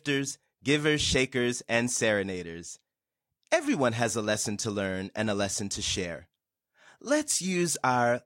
uplifters, givers, shakers, and serenaders. Everyone has a lesson to learn and a lesson to share. Let's use our